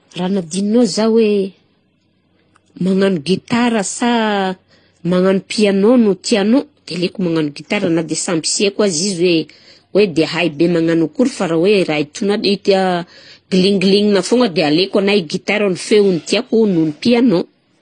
Raha nadininao zah hoe magnano gitara sa magnano piano no tianao, de aleoko magnano gitara na de samby sy haiko aby izy hoe de hay be magnano akory fa raha hoe ry tonoà edy a cling cling foana de aleoko anahy gitara ny feony no tiako noho ny piano.